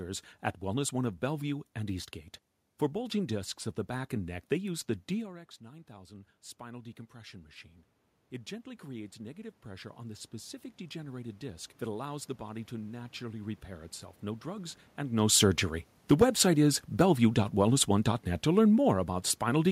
at Wellness One of Bellevue and Eastgate. For bulging discs of the back and neck, they use the DRX 9000 spinal decompression machine. It gently creates negative pressure on the specific degenerated disc that allows the body to naturally repair itself. No drugs and no surgery. The website is bellevue.wellness1.net to learn more about spinal